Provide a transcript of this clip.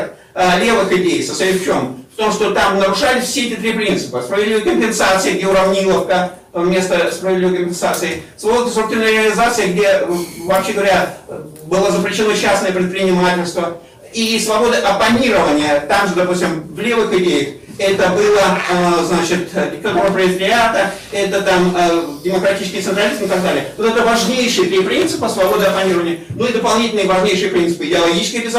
э, левых идей состоит в чем? В том, что там нарушались все эти три принципа. Справедливой компенсации, где уравниловка э, вместо справедливой компенсации. Свобода собственной реализации, где, э, вообще говоря, было запрещено частное предпринимательство и свобода оппонирования. Там же, допустим, в левых идеях это было, э, значит, диктатура пролетариата, это там э, демократический централизм и так далее. Вот это важнейшие три принципа свободы оппонирования, ну и дополнительные важнейшие принципы идеологической